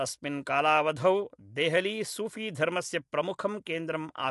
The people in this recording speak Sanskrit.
अस्मिन् कालावधौ देहली सूफीधर्मस्य प्रमुखं केन्द्रम्